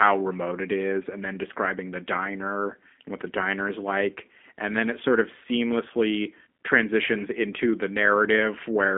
how remote it is, and then describing the diner and what the diner is like. And then it sort of seamlessly transitions into the narrative where